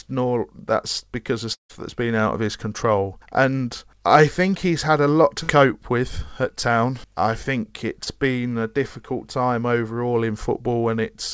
nor that's because of stuff that's been out of his control. And I think he's had a lot to cope with at town. I think it's been a difficult time overall in football, and it's